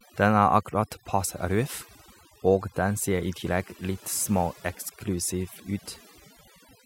Den er akkurat passe røff, og den ser i tillegg litt småeksklusiv ut.